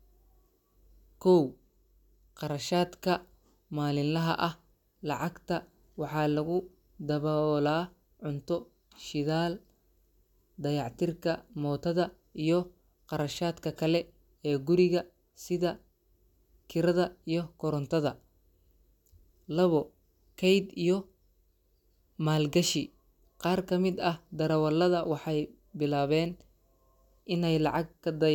Kharashaadka Maalinlaha ah – Lacagta waxaa lagu daboolaa cunto, shidaal, dayactirka mootada iyo kharashaadka kale ee guriga sida kirada iyo korontada. Kayd iyo Maalgashi – Qaar ka mid ah darawallada waxay bilaabeen inay lacag